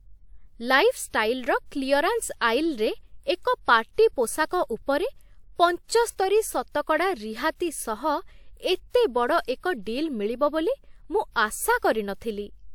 ଲାଇଫ୍‌ଷ୍ଟାଇଲ୍‌ର clearance ଆଇଲ୍‌ରେ, ଏକ party ପୋଷାକ ଉପରେ ପଞ୍ଚସ୍ତରୀ ଶତକଡ଼ା ରିହାତି ସହ ଏତେ ବଡ଼ ଏକ ଡିଲ୍ ମିଳିବ ବୋଲି ମୁଁ ଆଶା କରି ନଥିଲି।